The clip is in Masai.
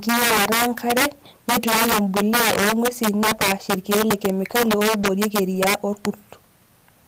enkinyialata enkare teneituyai empuliya oong'wesin nepaashi irkiek le kemikal ooiborieki eriyiaa orkurt.